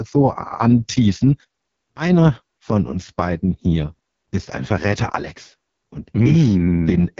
so anteasen. Einer von uns beiden hier ist ein Verräter, Alex. Und mm. ich hm. bin